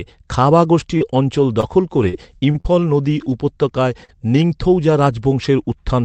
খাবা গোষ্ঠীর অঞ্চল দখল ক’রে, ইম্ফল নদী উপত্যকায় নিংথৌজা রাজবংশের উত্থান